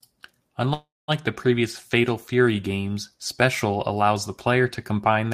Unlike the previous "Fatal Fury" games, "Special" allows the player to combine